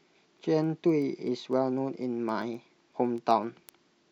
Jian Dui is well known in my hometown